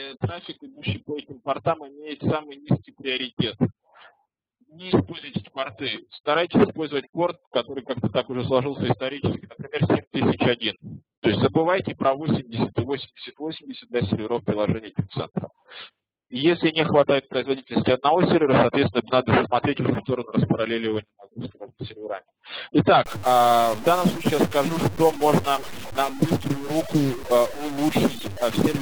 э, трафик, идущий по этим портам, имеет самый низкий приоритет. Не используйте порты. Старайтесь использовать порт, который как-то так уже сложился исторически, например, 7001. То есть забывайте про 80 и 80 80 для серверов приложений Тинцентра. Если не хватает производительности одного сервера, соответственно, надо посмотреть в сторону распараллеливания нагрузки серверами. Итак, а, в данном случае я скажу, что можно на быструю руку а, улучшить а, в сервере